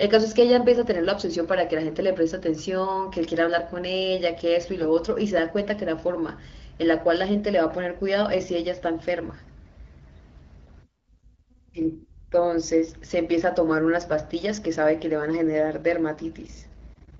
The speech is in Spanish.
El caso es que ella empieza a tener la obsesión para que la gente le preste atención, que él quiera hablar con ella, que esto y lo otro, y se da cuenta que la forma en la cual la gente le va a poner cuidado es si ella está enferma. Entonces se empieza a tomar unas pastillas que sabe que le van a generar dermatitis.